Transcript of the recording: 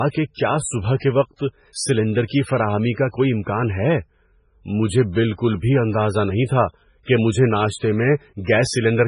کہ کیا صبح کے وقت سلنڈر کی فراہمی کا کوئی امکان ہے۔ مجھے بالکل بھی اندازہ نہیں تھا کہ مجھے ناشتے میں گیس سلنڈر